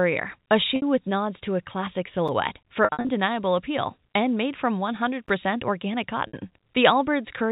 Courier, a shoe with nods to a classic silhouette for undeniable appeal, and made from 100% organic cotton. The Allbirds